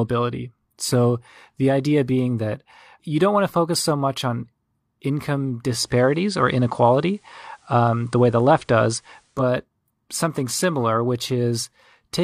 mobility." So the idea being that you don't want to focus so much on income disparities or inequality um, the way the left does, but something similar, which is